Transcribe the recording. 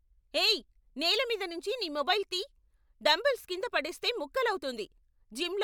ఏయ్ నేల మీద నుంచి నీ మొబైల్ తీయ్, డంబెల్స్ కింద పడేస్తే ముక్కలవుతుంది, జిమ్లో